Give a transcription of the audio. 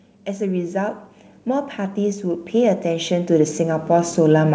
as a result more parties would pay attention to the Singapore solar market